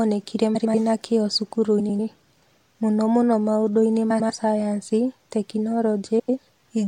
monekire marĩ na kĩyo cukuru-inĩ. Mũno mũno maũndũ-inĩ ma sayansi, tekinolonjĩ,